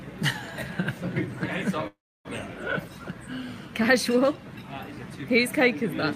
Casual? Uh, Whose cake is that?